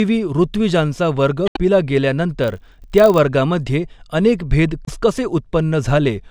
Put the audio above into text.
ॠत्विजांचा वर्ग स्थापिला गेल्यानंतर त्या वर्गामध्ये अनेक भेद कसकसे उत्पन्न झाले